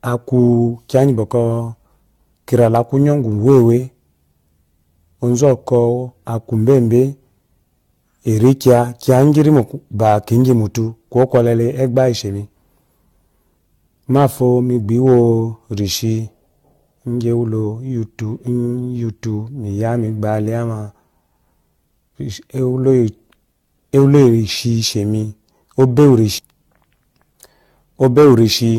aku kiya ingyi bwɔkwo kirala kunyo ugu uwéwé. Onzu uwɔkwɔ aku nbenbe eri kiya, kiya lgyi rimo ba ki gimitu kuwo kwɔle egba ishémí. mafo migbi wo rishi lygu ewulo iyi utu iyi utu, miya mi gbayala lyama, ewulo lyi rishi ishémi obe uwu rishi.